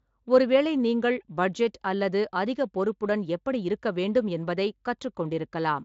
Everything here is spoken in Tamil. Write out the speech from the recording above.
ஒருவேளை நீங்கள் பட்ஜெட் அல்லது அதிக பொறுப்புடன் எப்படி இருக்க வேண்டும் என்பதைக் கற்றுக்கொண்டிருக்கலாம்.